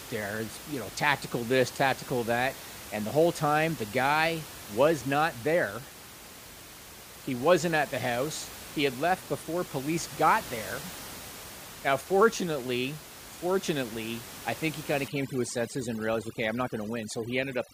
there. It's you know tactical this, tactical that, and the whole time the guy was not there. He wasn't at the house. He had left before police got there. Now, fortunately, fortunately, I think he kind of came to his senses and realized, okay, I'm not going to win. So he ended up